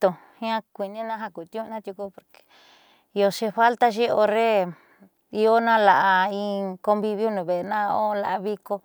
jiaa kuiinina ja kutiu'uana tiuku porque io xepaltaxi horre iiona la'a in convivio nuuve'ena o la'a viko